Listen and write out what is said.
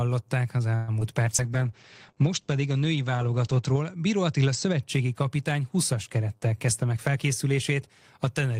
hallották az elmúlt percekben. Most pedig a női válogatottról Bíró Attila szövetségi kapitány 20-as kerettel kezdte meg felkészülését a